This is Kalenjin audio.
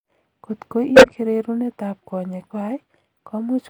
Kot ko kererunet ab konyek tuai ,komuch